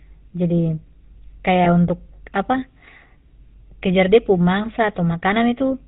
Jadi kaya untuk kejar de pu mangsa atau makanan itu